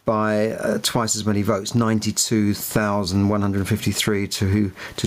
by uh, twice as many votes, 92,153 to to